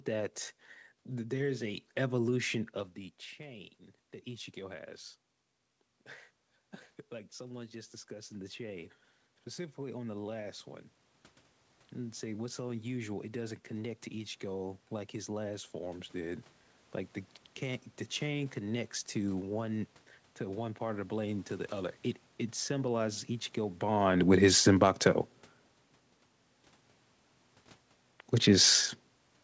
at th- there's a evolution of the chain that Ichigo has. Like someone's just discussing the chain, specifically on the last one. And say what's so unusual, it doesn't connect to each goal like his last forms did. Like the can the chain connects to one to one part of the blade to the other. It it symbolizes Ichigo bond with his Zenbakuto, which is